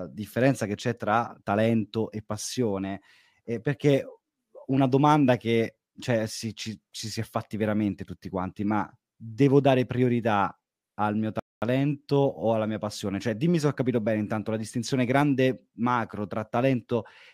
uh, differenza che c'è tra talento e passione, eh, perché una domanda che cioè, si, ci, ci si è fatti veramente tutti quanti, ma devo dare priorità al mio talento o alla mia passione? Cioè, dimmi se ho capito bene intanto la distinzione grande macro tra talento